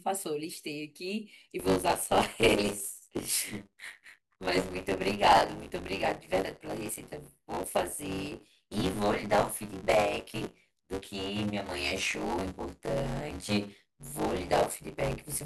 passou. Listei aqui e vou usar só eles. Mas muito obrigado, muito obrigado de verdade pela receita. Vou fazer e vou lhe dar o feedback do que minha mãe achou importante. Vou lhe dar o feedback. Você